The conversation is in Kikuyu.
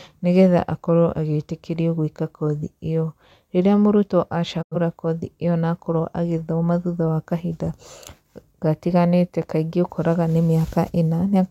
nĩgetha akorwo agĩĩtĩkĩrio gwĩka kothi ĩyo. Rĩrĩa mũrutwo acagũra kothi ĩyo na akorwo agĩthoma thutha wa kahinda gatiganĩte, kaingĩ ũkoraga nĩ mĩaka ĩna, nĩ